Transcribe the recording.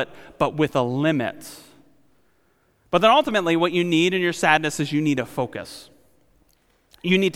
it, but with a limit. But then ultimately, what you need in your sadness is you need a focus. You need